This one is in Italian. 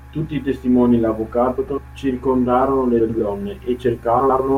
Tutti i testimoni e l'avvocato circondarono le due donne e cercarono